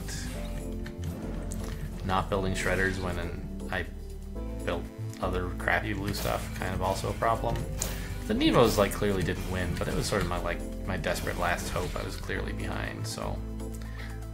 Not building shredders when I built other crappy blue stuff kind of also a problem. The Nivos like clearly didn't win, but it was sort of my like my desperate last hope. I was clearly behind, so